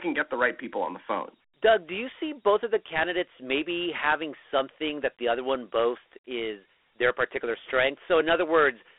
can get the right people on the phone. Doug, do you see both of the candidates maybe having something that the other one boasts is their particular strength? So, in other words,